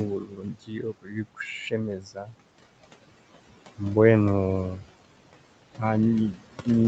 burungi oburikushemeza mbwenu